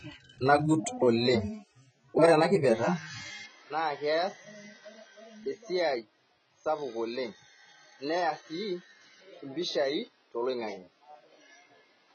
nagut oleng'. Wore ena kiperta naa keas, esiai sapuk oleng'. Neya sii impishai toloingange.